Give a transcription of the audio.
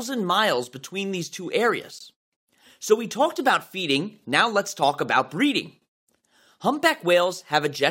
miles between these two areas. So we talked about feeding, now let's talk about breeding. Humpback whales have a